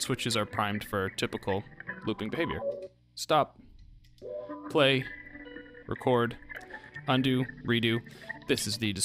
switches are primed for typical looping behavior. Stop, play, record, undo, redo. This is the